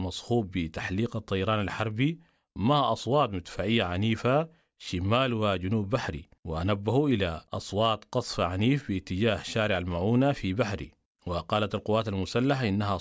مصحوب بتحليق الطيران الحربي مع أصوات مدفعية عنيفة شمال وجنوب بحري ونبهوا إلى أصوات قصف عنيف باتجاه شارع المعونة في بحري وقالت القوات المسلحة إنها